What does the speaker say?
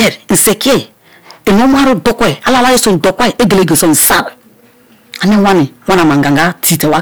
i̠ sekiye, i omuaru do̠kuwe̠, alali aru so i dokuwe, egelege so̠ i̠ so̠i̠. Ane wani wana amangaga-a tēē te̠ wa